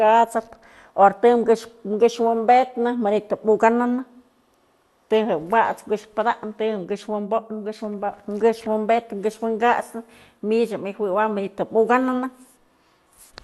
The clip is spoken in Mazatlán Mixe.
wi'inkasëp ora të këx wi'inpednë manytë je'e mukanë të je'e wat's këx pada'a të këx wi'inpodnë këx wi'inpednë wi'inkat'snë mich nëjuewam manytë je'e mukanë.